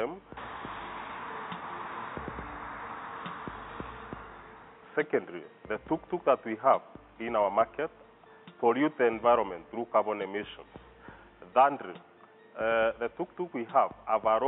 them. Secondly, the tuk-tuk that we have in our market pollute the environment through carbon emissions. Thirdly, uh, the tuk-tuk we have have a